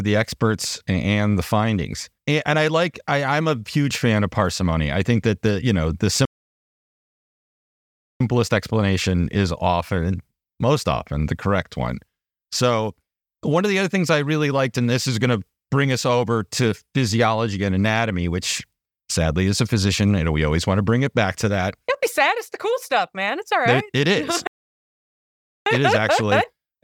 the experts and the findings. And I like I, am a huge fan of parsimony. I think that the you know the simplest explanation is often most often the correct one. So one of the other things I really liked, and this is going to bring us over to physiology and anatomy, which sadly, as a physician, and we always want to bring it back to that. Don't be sad. It's the cool stuff, man. It's all right. It, it is. It is actually.